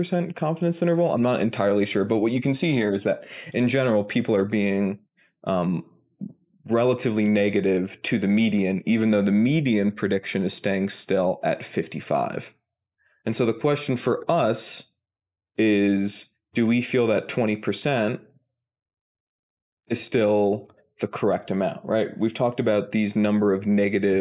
confidence interval. I'm not entirely sure, but what you can see here is that in general, people are being um, relatively negative to the median, even though the median prediction is staying still at 55. And so the question for us is do we feel that 20% is still the correct amount, right? We've talked about these number of negative